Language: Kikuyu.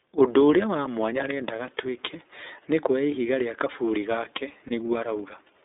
ũndũ ũria wa mwanya arendaga tuĩke nĩ kũoya ihiga ria Kaburi gake," nĩguo arauga